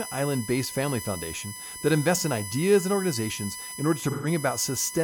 Island based family foundation that invests in ideas and organizations in order to bring about systemic